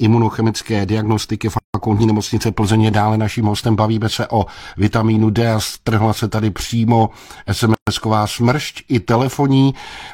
imunochemické diagnostiky fakultní nemocnice Plzeň je dále naším hostem. Bavíme se o vitamínu D a strhla se tady přímo SMS-ková smršť i telefoní,